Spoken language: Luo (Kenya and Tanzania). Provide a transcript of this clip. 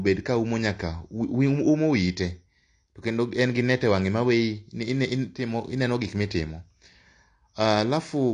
obed ni ouma nyaka, umo wiyi tee kendo en gi net e wange maweyi, ineno gik mitimo. Alafu